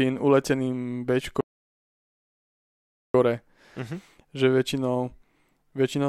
tým uleteným bečkovým gore. Mm-hmm. Že väčšinou, väčšinou